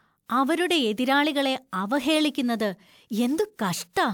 അവരുടെ എതിരാളികളെ അവഹേളിക്കുന്നത് എന്തു കഷ്ടാ!